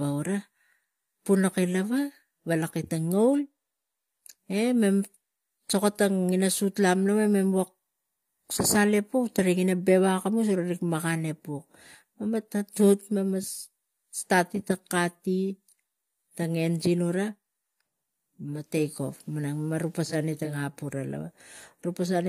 ura punaki lava valaki tang ngoul e mem suka tangin sutlam vo mem buk sasai epuk tarai tang beva akamus garai van e puk mema tut stati tang kati tang engine gura e mema take off. Ri tang hap gura tuk pasali